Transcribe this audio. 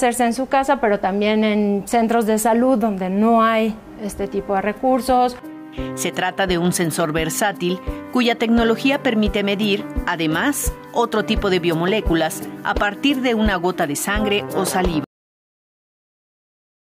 hacerse en su casa, pero también en centros de salud donde no hay este tipo de recursos. Se trata de un sensor versátil cuya tecnología permite medir, además, otro tipo de biomoléculas a partir de una gota de sangre o saliva.